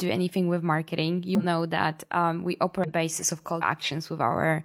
do anything with marketing, you'll know that um, we operate basis of call actions with our